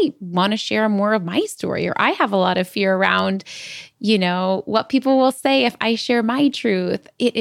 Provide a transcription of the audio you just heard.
want to share more of my story, or I have a lot of fear around, you know, what people will say if I share my truth. It